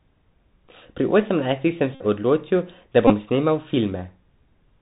Pri osemnajstih sem odločil, da bom snemal filme.